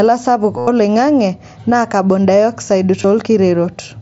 sapuk oloingange naa kabon dayokside toolkirerot.